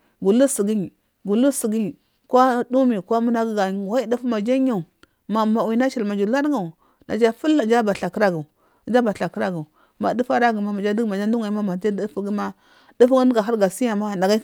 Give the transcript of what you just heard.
gu ulusuguyi kodima komunagu huwi dufu magu anyu ma mawina ashili maja ulargu naja anwandi naja abathakunagu naja ful abathlakunagu ma dutu araguma maja mdu uwayima maja dufu dufu siyama naguyu